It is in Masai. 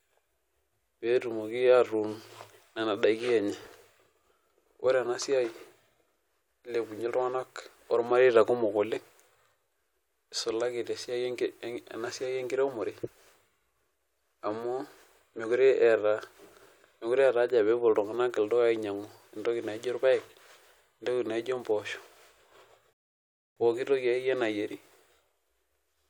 petumoki atuun nona dakin enye ore enasia nilepunye ltunganak ormareita kumok oleng isulaki tesiai enkiremore amu mekute eeta pepuo ltunganak ainyangu entoki naijo irpaek, impoosho pooki toki akeyie nayieri